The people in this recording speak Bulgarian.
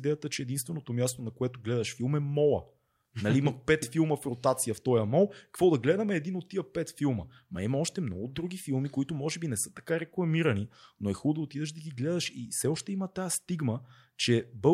идеята, че единственото място, на което гледаш филм е мола. Нали, има пет филма в ротация в този мол. Какво да гледаме един от тия пет филма? Ма има още много други филми, които може би не са така рекламирани, но е хубаво да отидеш да ги гледаш и все още има тази стигма, че